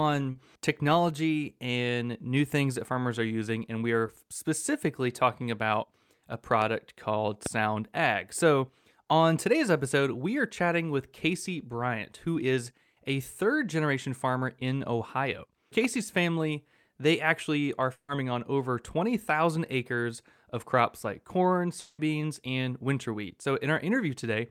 on technology and new things that farmers are using. And we are specifically talking about a product called Sound Ag. So, on today's episode, we are chatting with Casey Bryant, who is a third generation farmer in Ohio. Casey's family, they actually are farming on over 20,000 acres of crops like corn, soybeans, and winter wheat. So, in our interview today,